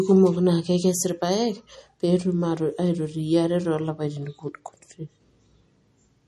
kumok naa keiskes irpaek pee etum aitotiyie ate too lapaitin kutik